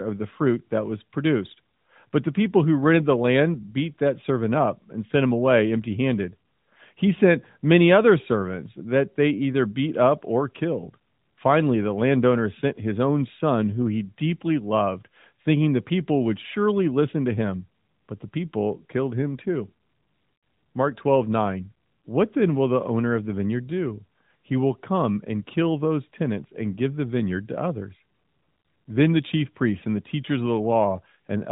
of the fruit that was produced. But the people who rented the land beat that servant up and sent him away empty handed. He sent many other servants that they either beat up or killed. Finally, the landowner sent his own son, who he deeply loved, thinking the people would surely listen to him. But the people killed him too. Mark 12, 9. What then will the owner of the vineyard do? He will come and kill those tenants and give the vineyard to others. Then the chief priests and the teachers of the law and